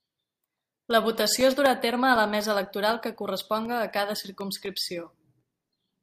La votació es durà a terme a la Mesa Electoral que corresponga a cada circumscripció.